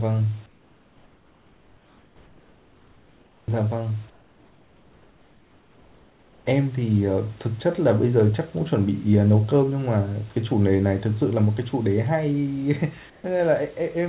vâng dạ vâng em thì ờ, thực chất là bây giờ chắc cũng chuẩn bị ờ, nấu cơm nhưng mà cái chủ đề này thực sự là một cái chủ đề hay Thế nên là em, em